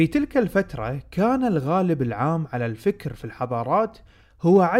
تلك الفترة كان الغالب العام على الفكر في الحضارات هو عدم